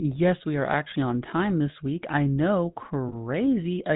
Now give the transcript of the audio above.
Yes, we are actually on time this week. I know, crazy.